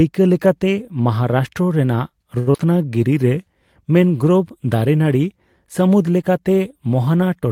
ᱫᱟᱹᱭᱠᱟᱹ ᱞᱮᱠᱟᱛᱮ, ᱢᱚᱦᱟᱨᱟᱥᱴᱚᱨᱚ ᱨᱮᱱᱟᱜ ᱨᱚᱛᱱᱟᱜᱤᱨᱤᱨᱮ ᱢᱮᱱᱜᱨᱳᱨᱵᱷ ᱫᱟᱨᱮ ᱱᱟᱹᱲᱤ ᱥᱟᱹᱢᱩᱫ ᱞᱮᱠᱟᱛᱮ ᱢᱳᱦᱚᱱᱟ